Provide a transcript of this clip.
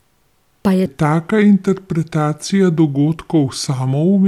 Pa je taka interpretacija dogodkov samoumevna?